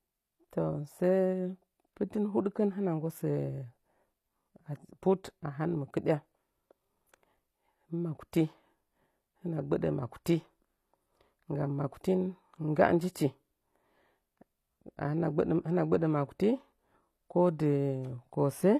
To sə pɨtin buɗkɨn hɨna nggosə much a hai, mi kɨɗya makuti hɨna gbaɗə makuti gam makuktin ngga ndichi ana gbaɗə. hina gbəɗə makutin ko dɨ kose